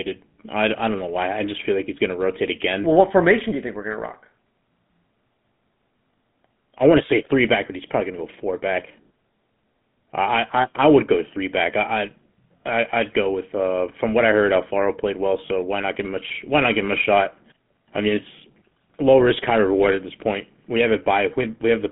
I, I don't know why. I just feel like he's going to rotate again. Well, what formation do you think we're going to rock? I want to say three back, but he's probably going to go four back. I, I I would go three back. I, I I, would go with uh, from what I heard, Alfaro played well, so why not give him a sh- why not give him a shot? I mean, it's low risk, high reward at this point. We have a buy we, we have the